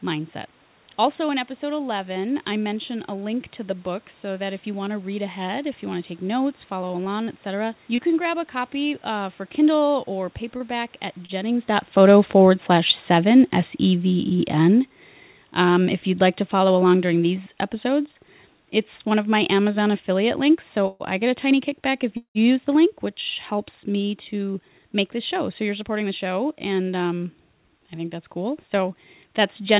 mindset. Also, in episode 11, I mention a link to the book so that if you want to read ahead, if you want to take notes, follow along, etc., you can grab a copy uh, for Kindle or paperback at jennings.photo forward slash seven, S E V E N, um, if you'd like to follow along during these episodes. It's one of my Amazon affiliate links, so I get a tiny kickback if you use the link, which helps me to make this show. So you're supporting the show, and um, I think that's cool. So that's